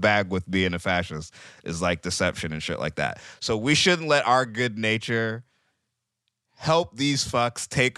bag with being a fascist is like deception and shit like that. So we shouldn't let our good nature help these fucks take